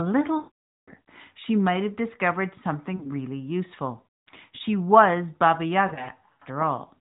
little she might have discovered something really useful. She was Baba Yaga, after all.